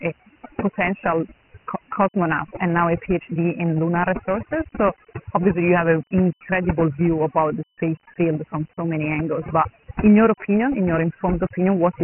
a potential co- cosmonaut and now a PhD in lunar resources. So obviously you have an incredible view about the space field from so many angles. But in your opinion, in your informed opinion, what